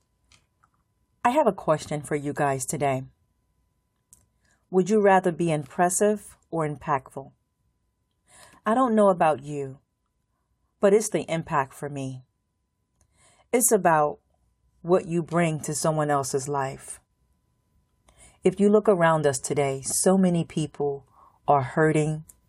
I have a question for you guys today. Would you rather be impressive or impactful? I don't know about you, but it's the impact for me. It's about what you bring to someone else's life. If you look around us today, so many people are hurting,